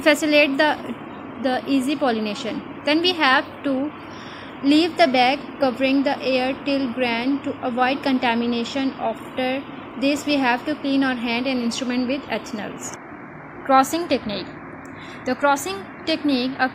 facilitate the the easy pollination. Then we have to leave the bag covering the ear till grand to avoid contamination. After this, we have to clean our hand and instrument with ethanals. Crossing technique. The crossing technique